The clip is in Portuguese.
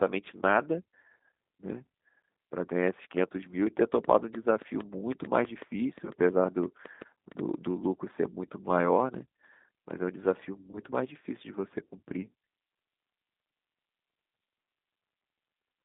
nada, né? Para ganhar esses 500 mil e ter topado um desafio muito mais difícil, apesar do do, do lucro ser muito maior, né? Mas é um desafio muito mais difícil de você cumprir.